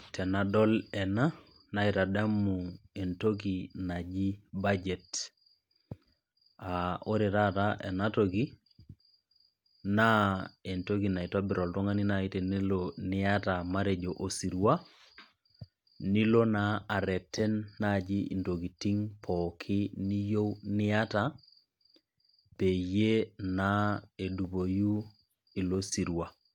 tenadol ena, naitadamu entoki naji budget, aa ore taata ena toki, naa entoki naitobir naaji oltung'ani naaji anaa matejo osirua, nilo naa arreten intokitin pookin niyou niata peyie naa edupoyu ilo sirua